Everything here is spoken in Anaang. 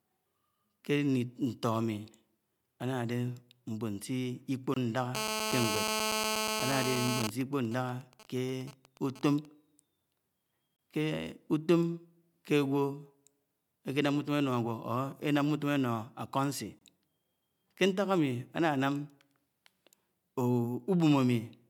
ke nto ámi anáde ḿboń sé Iḱpon ndáha ke nwed, ánáhá m̃bon se. Ikpon ndáhá ke útom. Ke utom ke agw̱o. akenámá úto̱m áno̱ ágwó, or eñaḿa uto̱m. eno akonci, ke ntak ami áná ánám. ūbom ámi